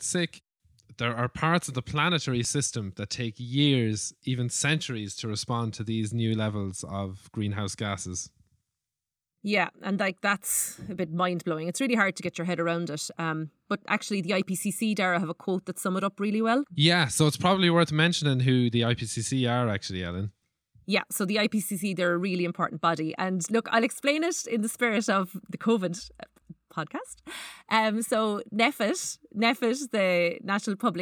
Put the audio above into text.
sick, there are parts of the planetary system that take years, even centuries, to respond to these new levels of greenhouse gases. Yeah, and like that's a bit mind blowing. It's really hard to get your head around it. Um, but actually, the IPCC, Darragh, have a quote that summed it up really well. Yeah, so it's probably worth mentioning who the IPCC are, actually, Ellen. Yeah, so the IPCC, they're a really important body. And look, I'll explain it in the spirit of the COVID uh, podcast. Um, so NPHET, NPHET, the National Public